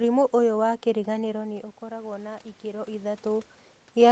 Mũrimũ ũyũ wa kĩriganĩro nĩ ũkoragwo na ikĩro ithatũ :gĩa